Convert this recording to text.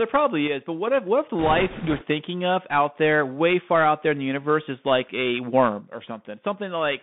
there probably is, but what if what if the life you're thinking of out there, way far out there in the universe, is like a worm or something, something that like